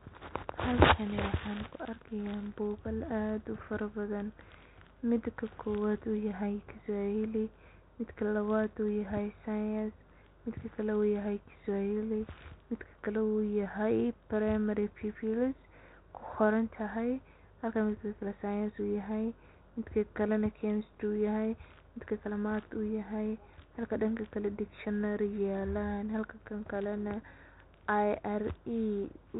Halkani waxan ku arkaya bugal aad u fara badan midka kowad u yahay Kiswahili ,midka labad u yahay science midka kale u yahay ku qorantahay primary pupils midka kalena u yahay dictionary iyo